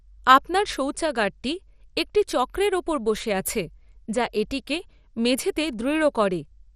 আপনার শৌচাগারটি একটি চক্রের ওপর বসে আছে যা এটিকে মেঝেতে দৃঢ় করে।